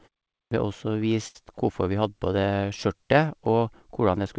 ble også vist hvorfor vi hadde på det skjørtet, og hvordan det